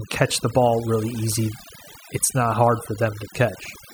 catch the ball really easy. It's not hard for them to catch.